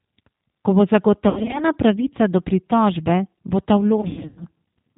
Ko bo zagotovljena pravica do pritožbe, bo ta vložena.